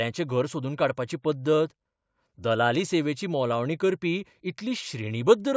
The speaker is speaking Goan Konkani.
भाड्याचें घर सोदून काडपाची पद्दत. दलाली सेवेची मोलावणी करपी इतली श्रेणीबद्ध